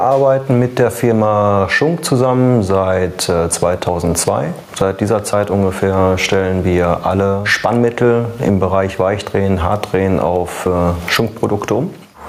arbeiten mit der Firma Schunk zusammen seit 2002. Äh, seit dieser Zeit ungefähr stellen wir alle Spannmittel im Bereich Weichdrehen, Hartdrehen auf äh, Schunkprodukte um.